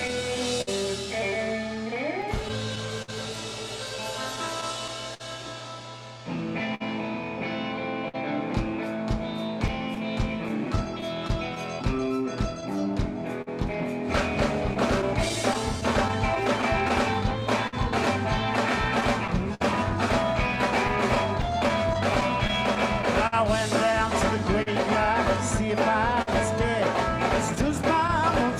I went down to the graveyard to see if I was dead. It's just my old